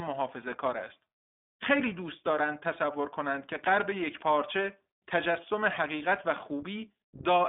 محافظه کار است. خیلی دوست دارند تصور کنند که قرب یک پارچه تجسم حقیقت و خوبی دائم